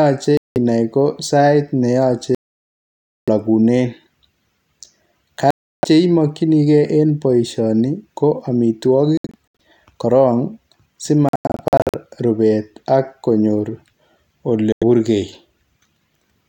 yachei inai ko sait ne yachei kolaguneen kariik che imakyinigei en boisioni ko amitwagiik korong simabaar rupeet ak konyoor ole burgei.